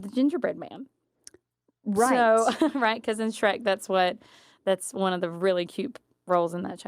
the gingerbread man. Right. So, right, because in Shrek, that's what, that's one of the really cute roles in that